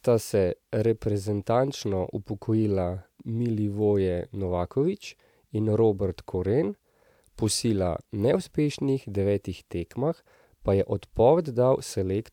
sta se reprezentančno upokojila Milivoje Novaković in Robert Koren, po sila neuspešnih devetih tekmah pa je odpoved dal selektor